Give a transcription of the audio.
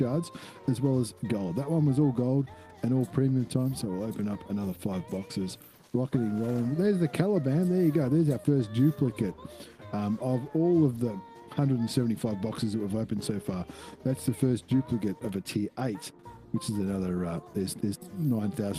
shards, as well as gold. That one was all gold and all premium time. So we'll open up another five boxes. Rocketing, rolling. There's the Caliban. There you go. There's our first duplicate um, of all of the 175 boxes that we've opened so far. That's the first duplicate of a T8, which is another, uh, there's, there's